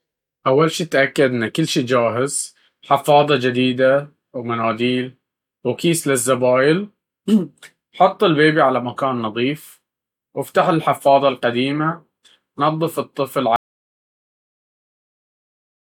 أول شي، تأكد إن كل شي جاهز: حفاضة جديدة، مناديل، وكيس للزبايل. حط البيبي على مكان نظيف، وفتح الحفاضة القديمة، نظّف الطفل